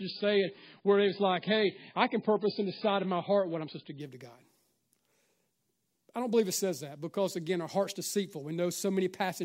saying, where it was like, hey, I can purpose and decide in my heart what I'm supposed to give to God. I don't believe it says that because, again, our heart's deceitful. We know so many passages